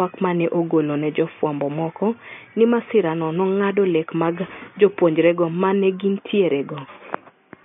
twak ma ne ogolo ne jofwambo moko: ni masirano nongado lek mag jopunjrego manegintierego